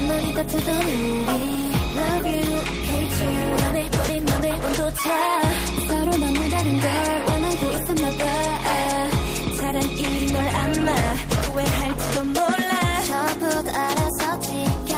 차